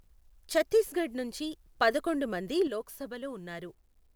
ఛత్తీస్గఢ్ నుంచి పదకొండు మంది లోక్సభలో ఉన్నారు.